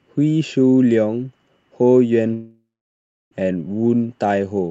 Wee Shoo Leong Ho Yuen and Woon Tai Ho